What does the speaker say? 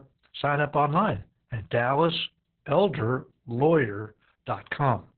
sign up online at DallasElderLawyer.com.